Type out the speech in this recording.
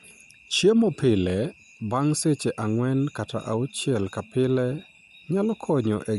Chiemo pile (bang' seche ang'wen kata auchiel ka pile) nyalo konyo e